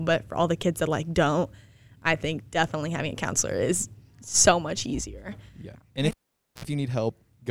But for all the kids that like don't, I think definitely having a counselor is so much easier. Yeah. And if if you need help,